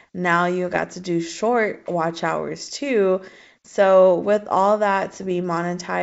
now you got to do short watch hours too. So, with all that to be monetized,